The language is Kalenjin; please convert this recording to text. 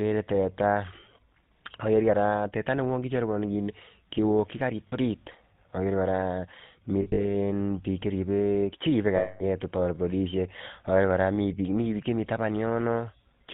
agere teta ,agere kora teta ne uon kijaribuneni kiokyi karit orit, agere koraa cmmiten bik cheribe kalyet, agere koraa mi bik chemi taban yon che